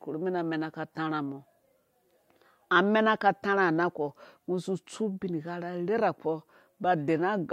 ikorumɛn amɛn katarha mɔ amɛna katarha nako ungo uzu utsu ubingha rhɛrhɛkpɔ ba inden na